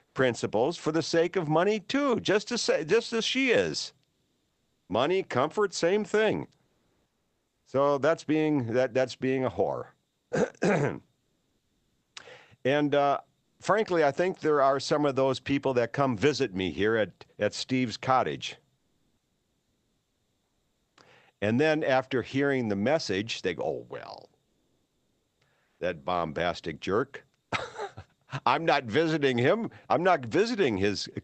principles for the sake of money too, just say, just as she is. Money, comfort, same thing. So that's being, that, that's being a whore. and uh, frankly, I think there are some of those people that come visit me here at, at Steve's cottage. And then after hearing the message, they go, oh, well, that bombastic jerk. I'm not visiting him. I'm not visiting his